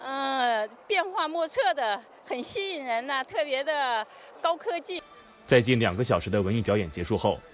嗯，变化莫测的，很吸引人呐，特别的高科技。在近两个小时的文艺表演结束后，